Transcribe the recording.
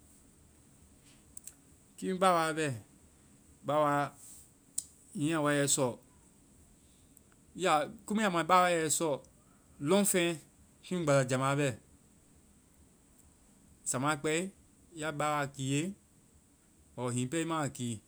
Kimu báwaa bɛ, báwaa hiŋi a wa a yɛ i sɔ, i ya-ko mo ya ma bawaa yɛ i sɔ. Lɔŋfeŋ! Kimu gbasajambá bɛ, sama kpɛe, ya báwaa kiiye, ɔɔ hiŋi pɛ i maa kii.